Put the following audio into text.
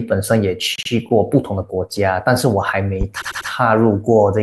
本身也去过不同的国家，但是我还没踏入过这